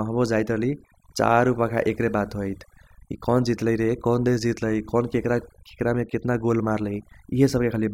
कहबो जाइत रहली चारुपाखा एक्रे बात होइत कि कौन जितलै रे कौन देश जितलै कौन केक्रा केक्रामे केतना गोल मारलै इहेसबके खाली